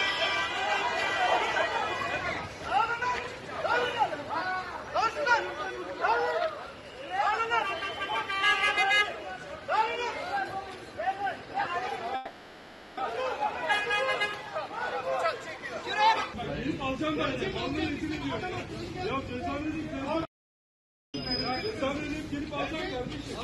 Alacağım ben de. Alnının içini diyor. Yok cezanı değil. Gelip alacak kardeşim.